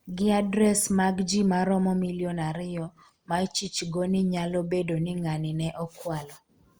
gi adres mag ji maromo milion ariyo ma ichich go ni nyalo bedo ni ng'ani ne okwalo